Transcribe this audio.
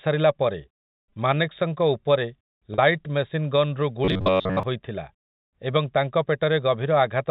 କରିସାରିଲା ପରେ, ମାନେକ୍‌ଶଙ୍କ ଉପରେ ଲାଇଟ୍ ମେସିନ୍‌ ଗନ୍‌ରୁ ଗୁଳି ବର୍ଷଣ ହୋଇଥିଲା ଏବଂ ତାଙ୍କ ପେଟରେ ଗଭୀର ଆଘାତ